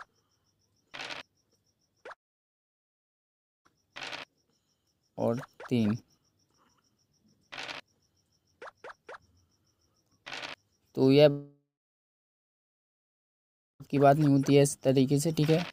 और तीन तो यह की बात नहीं होती है इस तरीके से ठीक है